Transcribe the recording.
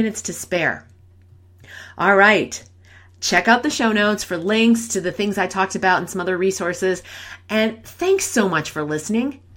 minutes to spare. All right. Check out the show notes for links to the things I talked about and some other resources. And thanks so much for listening.